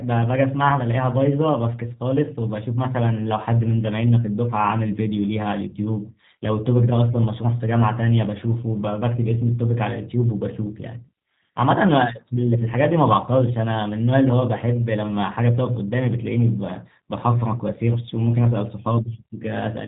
ب- باجي أسمعها بلاقيها بايظة بفكس خالص وبشوف مثلا لو حد من زمايلنا في الدفعة عامل فيديو ليها على اليوتيوب لو التوبيك ده أصلا مشروح في جامعة تانية بشوفه ب- بكتب اسم التوبيك على اليوتيوب وبشوف يعني عامة أنا في ال- في الحاجات دي ما بعطلش أنا من النوع اللي هو بحب لما حاجة بتقف قدامي بتلاقيني ب- بحفرك وأسيرش وممكن أسأل صحابي ممكن أسأل